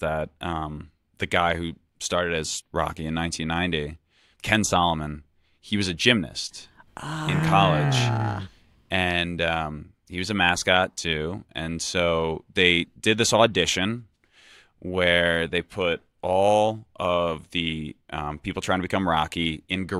that um, the guy who started as Rocky in 1990, Ken Solomon, he was a gymnast ah. in college, ah. and um, he was a mascot too. And so they did this audition where they put all of the um, people trying to become Rocky in